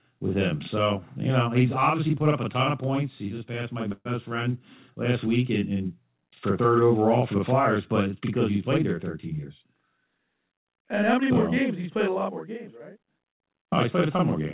with him. So, you know, he's obviously put up a ton of points. He just passed my best friend last week and, and for third overall for the Flyers, but it's because he's played there 13 years. And how many so, more games? He's played a lot more games, right? Oh, he's played a ton more games.